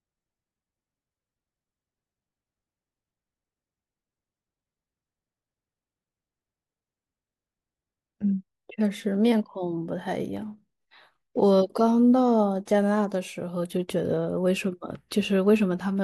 嗯，确实面孔不太一样。我刚到加拿大的时候就觉得，为什么就是为什么他